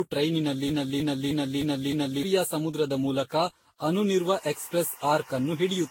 ಟ್ರೈನಿನಲ್ಲಿ ಅರೇಬಿಯಾ ಸಮುದ್ರದ ಮೂಲಕ ಅನುನಿರ್ವ ಎಕ್ಸಪ್ರೆಸ್ ಆರ್ಕ್ ಅನ್ನು